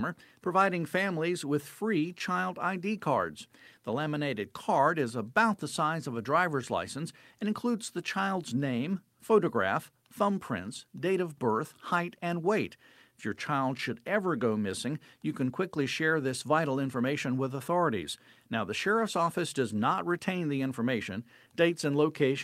providing families with free child ID cards. The laminated card is about the size of a driver's license and includes the child's name, photograph, thumbprints, date of birth, height, and weight. If your child should ever go missing, you can quickly share this vital information with authorities. Now, the Sheriff's Office does not retain the information. Dates and locations